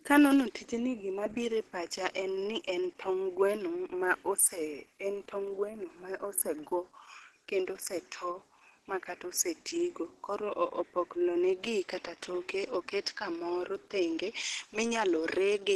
Kanono tijni gimabiro e pacha en ni en tong' gweno ma ose en tong' gweno ma osego, kendo oseto makata osetigo. Koro opoklonegi kata toke oket kamoro thenge minyalo rege